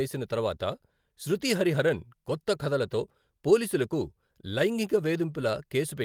వేసిన తర్వాత శృతి హరిహరన్ కొత్త కథలతో పోలీసులకు లైంగిక వేధింపుల కేసు